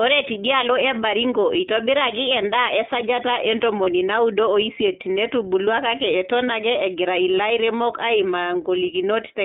Ore teidialo e Baringo eitobiraki endaa esajata e ntomoni naudo oisiet netubulua kake eton ake egira ilairemok aimaa ng`olikinot